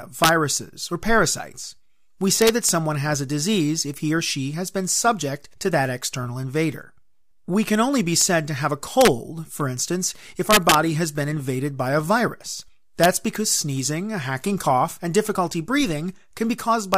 viruses, or parasites. We say that someone has a disease if he or she has been subject to that external invader. We can only be said to have a cold, for instance, if our body has been invaded by a virus. That's because sneezing, a hacking cough, and difficulty breathing can be caused by